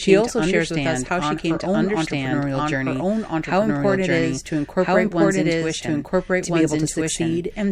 She also shares with us how she came to understand on her own entrepreneurial journey how important it is to incorporate one's intuition